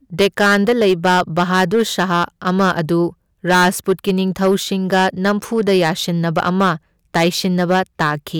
ꯗꯦꯛꯀꯥꯟꯗ ꯂꯩꯕ ꯕꯍꯥꯗꯨꯔ ꯁꯥꯍ ꯑꯃ ꯑꯗꯨ ꯔꯥꯖꯄꯨꯠꯀꯤ ꯅꯤꯡꯊꯧꯁꯤꯡꯒ ꯅꯝꯐꯨꯗ ꯌꯥꯁꯤꯟꯅꯕ ꯑꯃ ꯇꯥꯏꯁꯤꯟꯅꯕ ꯇꯥꯈꯤ꯫